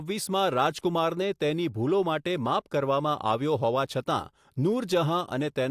છવ્વીસમાં રાજકુમારને તેની ભૂલો માટે માફ કરવામાં આવ્યો હોવા છતાં, નૂરજહાં અને